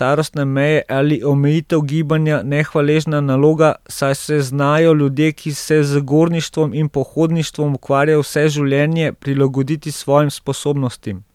starostne meje ali omejitev gibanja nehvaležna naloga, saj se znajo ljudje, ki se z gorništvom in pohodništvom ukvarjajo vse življenje, prilagoditi svojim sposobnostim.